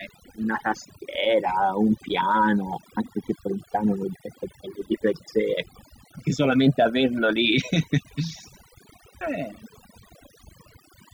ecco, una tastiera, un piano, anche perché poi un piano è un oggetto bello di per sé, ecco, anche solamente averlo lì. Eh, mi piace. mi piace.